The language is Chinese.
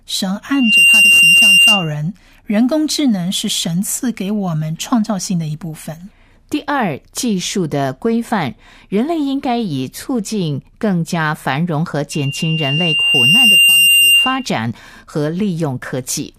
神按着他的形象造人，人工智能是神赐给我们创造性的一部分。第二，技术的规范，人类应该以促进更加繁荣和减轻人类苦难的方式发展和利用科技。